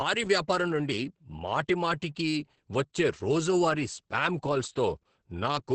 భారీ వ్యాపారం నుండి మాటిమాటికీ వచ్చే రోజువారీ స్పామ్ కాల్స్తో నాకు